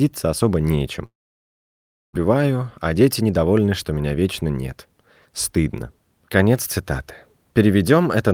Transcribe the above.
особо нечем. успеваю, а дети недовольны, что меня вечно нет. Стыдно. Конец цитаты. Переведем это